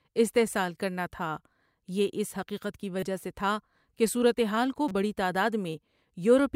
استحصال کرنا تھا یہ اس حقیقت کی وجہ سے تھا کہ صورتحال کو بڑی تعداد میں یورپی